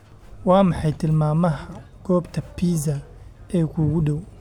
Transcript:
Waa maxay tilmaamaha goobta pizza ee kuugu dhow?